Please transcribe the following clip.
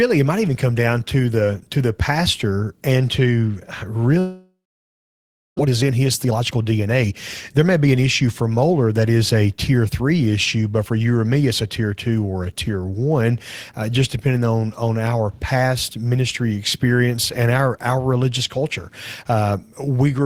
really it might even come down to the to the pastor and to really what is in his theological DNA. There may be an issue for Mohler that is a tier three issue, but for you or me, it's a tier two or a tier one, uh, just depending on on our past ministry experience and our our religious culture. Uh, we grew